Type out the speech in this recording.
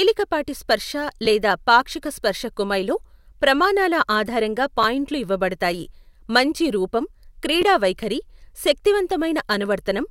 తేలికపాటి స్పర్శ లేదా పాక్షిక స్పర్శ కుమైలో, ప్రమాణాల ఆధారంగా పాయింట్లు ఇవ్వబడతాయి, మంచి రూపం, క్రీడా వైఖరి, శక్తివంతమైన అనువర్తనం,